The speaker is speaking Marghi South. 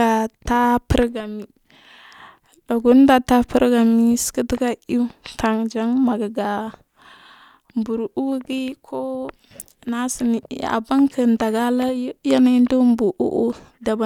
undat furgami lagu datah furgami suk ɗuga iyu tan jan maguga bur uu. Gi ku na suir abank ɗaga yanayi buu uuh ɗaban